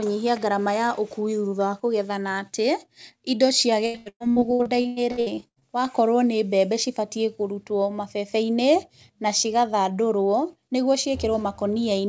kũnyihia ngarama ya ũkuui thutha wa kũgetha na atĩ, indo cia getherwo mũgũnda-inĩ rĩ, wakorwo nĩ mbembe cibatiĩ kũrutwo mabebe-inĩ, na cigathandũrwo, nĩguo ciĩkĩrwo makũnia-inĩ